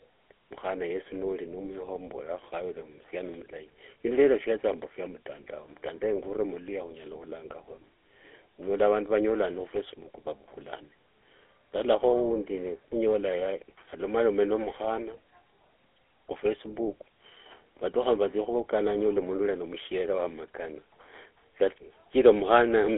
mukhana wesi nori nde mwikho muvoree akhukhavire musiani mulai phindu rero phietha mbu phiamutandao ngorue mululuya khunyala khulanga khurie onyola vandu vanyolanire khufacebook vavukulane ndalolakho uundi khonyola alomalome nomukhana khufacebook vatukha mbu vathia khukutana vanyola mundu uria nomushere wamakana kachira musiani